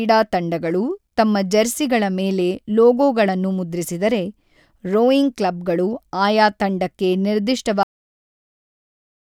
ಕ್ರೀಡಾ ತಂಡಗಳು ತಮ್ಮ ಜೆರ್ಸಿಗಳ ಮೇಲೆ ಲೋಗೋಗಳನ್ನು ಮುದ್ರಿಸಿದರೆ, ರೋಯಿಂಗ್ ಕ್ಲಬ್‌ಗಳು ಆಯಾ ತಂಡಕ್ಕೆ ನಿರ್ದಿಷ್ಟವಾಗಿ